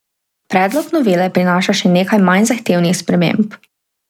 Predlog novele prinaša še nekaj manj zahtevnih sprememb.